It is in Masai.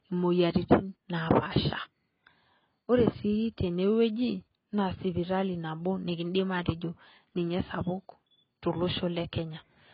imoyiaritin naapasha ,ore sii teneweji naa sipitali nikiindim atejo ninye esapuk tolosho lekenya,